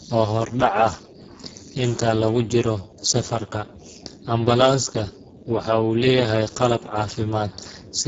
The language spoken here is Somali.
oo hordhac ah inta lagu jiro safarka. Ambalaaska waxa uu leeyahay qalab caafimaad